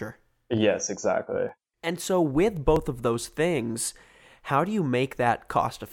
Yes, exactly. And so, with both of those things, how do you make that cost